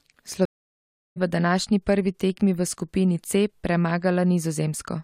Slovenija v današnji prvi tekmi v skupini C premagala Nizozemsko.